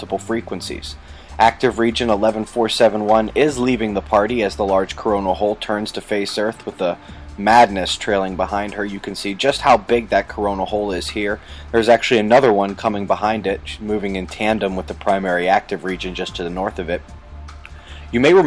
frequencies. Active Region 11471 is leaving the party as the large coronal hole turns to face Earth with the Madness trailing behind her. You can see just how big that coronal hole is here. There's actually another one coming behind it, moving in tandem with the primary active region just to the north of it. You may